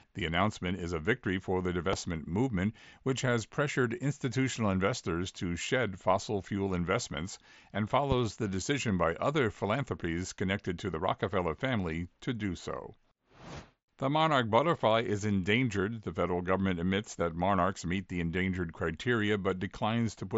The announcement is a victory for the divestment movement, which has pressured institutional investors to shed fossil fuel investments and follows the decision by other philanthropies connected to the Rockefeller family to do so. The monarch butterfly is endangered. The federal government admits that monarchs meet the endangered criteria but declines to put